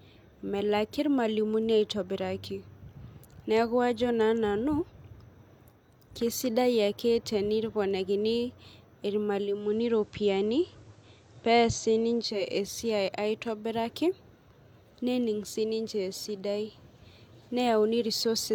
,melaki irmalimuni aitobiraki neeku ajo naa nanu keisidai ake teneponikini irmalimuni ropiyiani pee ees ninche esiai aitobiraki, nening ninche esidai nayauni risoses